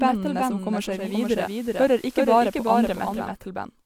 metal-bandene som kommer seg videre, hører ikke bare på andre metal-band.